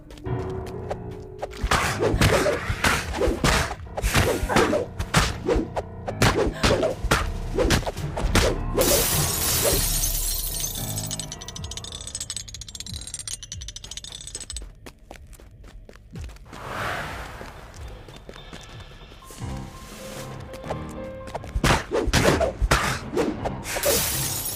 Come on.